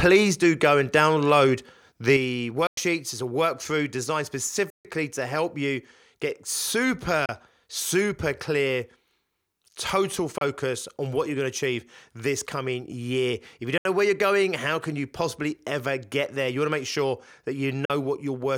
Please do go and download the worksheets. It's a work through designed specifically to help you get super, super clear total focus on what you're going to achieve this coming year. If you don't know where you're going, how can you possibly ever get there? You want to make sure that you know what you're